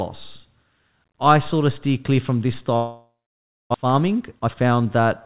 loss. I sort of steer clear from this style farming. I found that